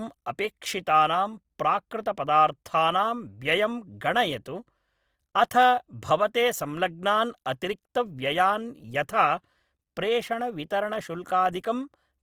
अपेक्षितानां प्राकृतपदार्थानां व्ययं गणयतु अथ भवते संलग्नान् अतिरिक्तव्ययान् यथा प्रेषणवितरणशुल्कादिकं